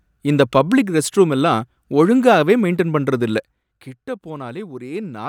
இந்த பப்ளிக் ரெஸ்ட்ரூமெல்லாம் ஒழுங்காவே மெயின்டெய்ன் பண்றதில்ல, கிட்ட போனாலே ஒரே நாத்தம்.